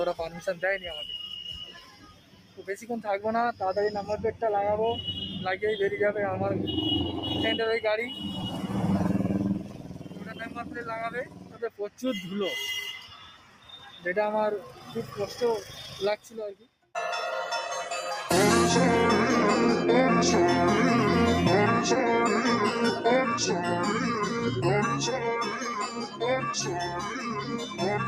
ওরা পারমিশন দেয়নি আমাকে তো বেশিক্ষণ থাকবো না তাড়াতাড়ি নাম্বার প্লেটটা লাগাবো লাগিয়েই বেরিয়ে যাবে আমার ফ্রেন্ডের ওই গাড়ি ওটা নাম্বার প্লেট লাগাবে তাতে প্রচুর ধুলো যেটা আমার খুব কষ্ট লাগছিল আর কি Thank you.